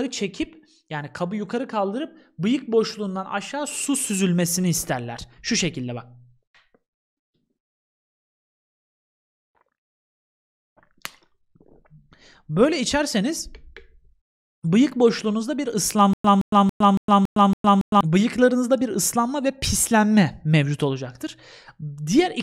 çekip yani kabı yukarı kaldırıp bıyık boşluğundan aşağı su süzülmesini isterler. Şu şekilde bak. Böyle içerseniz bıyık boşluğunuzda bir ıslanma. bıyıklarınızda bir ıslanma ve pislenme mevcut olacaktır. Diğer